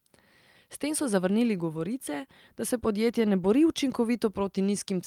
S tem so zavrnili govorice, da se podjetje ne bori učinkovito proti nizkim